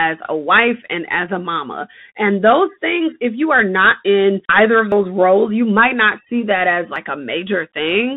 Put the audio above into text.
as a wife, and as a mama. And those things, if you are not in either of those roles, you might not see that as like a major thing.